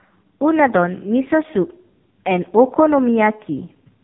Unadon Miso Soup and Okonomiyaki